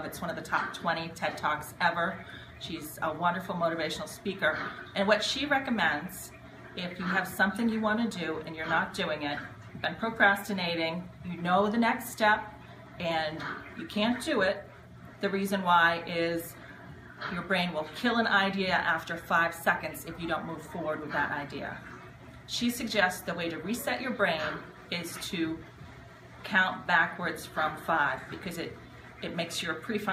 It's one of the top 20 TED talks ever. She's a wonderful motivational speaker. And what she recommends, if you have something you want to do and you're not doing it, been procrastinating, you know the next step, and you can't do it, the reason why is your brain will kill an idea after five seconds if you don't move forward with that idea. She suggests the way to reset your brain is to count backwards from five because it, it makes your prefrontal